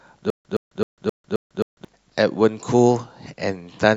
Edwin Koo and Tan